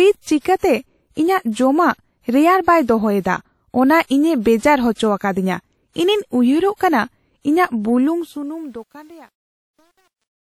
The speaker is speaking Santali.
ᱪᱤᱠᱟᱹᱛᱮ ᱤᱧᱟᱹᱜ ᱡᱚᱢᱟᱜ ᱨᱮᱭᱟᱲ ᱵᱟᱭ ᱫᱚᱦᱚᱭ ᱮᱫᱟ ᱚᱱᱟ ᱤᱧᱮ ᱵᱮᱡᱟᱨ ᱦᱚᱪᱚ ᱟᱠᱟᱫᱤᱧᱟᱹ ᱼᱤᱧᱤᱧ ᱩᱭᱦᱟᱹᱨᱚᱜ ᱠᱟᱱᱟ ᱤᱧᱟᱹᱜ ᱵᱩᱞᱩᱝᱼᱥᱩᱱᱩᱢ ᱫᱳᱠᱟᱱ ᱨᱮᱭᱟᱜ ᱥᱚᱭᱫᱟ ᱵᱟᱹᱲᱤᱡ